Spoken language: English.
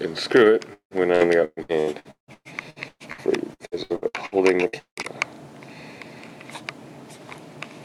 and screw it when I only got one hand. Because we're holding the camera.